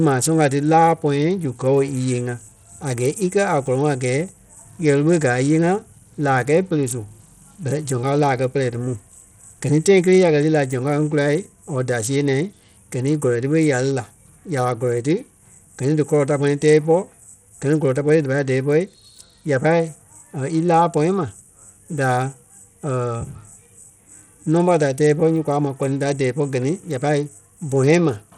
maa soŋ kao ti láa pɔ̃yɛ zu gɔɔ íyee-ŋa. A gɛɛ í káa a gɔ́lɔŋɔɔ a gɛɛ ɣɛlu ɓé gaa íyee-ŋa la kɛɛ pere su ɓɛlɛ soŋ kao laa kɛ̀ pɛrɛ ti mu. Gɛ ni tãi kélee ya kɛ̀ lii lai zɛŋ kao ŋí kulai or da siɣe naa gɛ ni gɔlɔi ti ɓé ya lí la. Nya ɓa gɔlɔi ti gɛ ni dí kɔlɔ da kpɛ́ni tɛɛ ípɔ, gɛ ni gɔlɔi ta kpɛ́ni da pâi tɛɛ ípɔ ya pâi or í láa pɔ̃yɛ ma da number da tɛɛ ípɔ nyii kwa kɛ́ ma kɔni da dɛɛ ípɔ gɛ ni ya pâi bɔ̃yɛ ma.